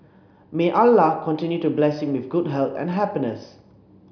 may Allah continue to bless him with good health and happiness